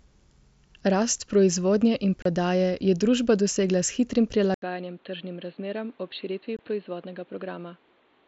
Rast proizvodnje in prodaje je družba dosegla s hitrim prilagajanjem tržnim razmeram ob širitvi proizvodnega programa.